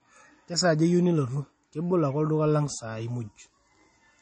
kesaaja iyieu nilotu, kebolo ake olduka lang saai muuj